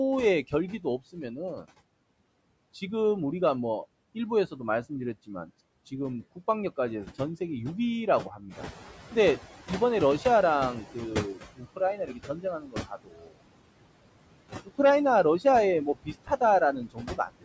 결기도 없으면은 지금 우리가 뭐 일부에서도 말씀드렸지만 지금 국방력까지 해서 전 세계 6위라고 합니다. 근데 이번에 러시아랑 그 우크라이나 이렇게 전쟁하는 걸 봐도 우크라이나 러시아에 뭐 비슷하다라는 정도도 안